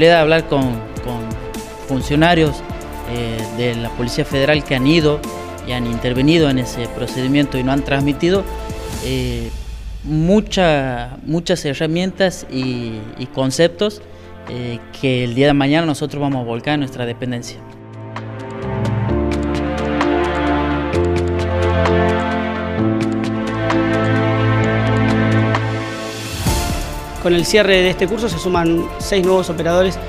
de hablar con, funcionarios eh, de la Policía Federal que han ido y han intervenido en ese procedimiento y no han transmitido muchas herramientas y, conceptos eh, que el día de mañana nosotros vamos a volcar en nuestra dependencia. Con el cierre de este curso se suman seis nuevos operadores